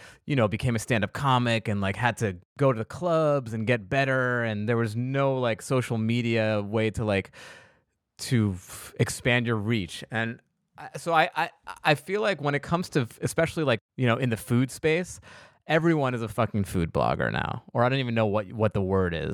you know, became a stand up comic and like had to go to the clubs and get better. And there was no like social media way to like to f- expand your reach. And so I, I, I feel like when it comes to especially like, you know, in the food space, everyone is a fucking food blogger now, or I don't even know what, what the word is